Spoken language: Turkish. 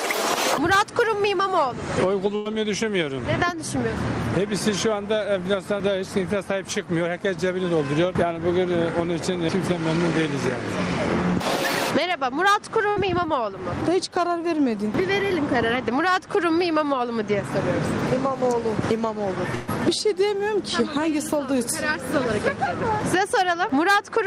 Murat Kurum mu İmamoğlu? Oy kullanmayı düşünmüyorum. Neden düşünmüyorsun? Hepsi şu anda da hiç kimse sahip çıkmıyor. Herkes cebini dolduruyor. Yani bugün e, onun için kimse memnun değiliz yani. Merhaba, Murat Kurum mu İmamoğlu mu? Da hiç karar vermedim. Bir verelim karar hadi. Murat Kurum mu İmamoğlu mu diye soruyoruz. İmamoğlu. İmamoğlu. Bir şey diyemiyorum ki tamam, hangisi olduğu için. Kararsız olarak ekledim. Size soralım. Murat Kurum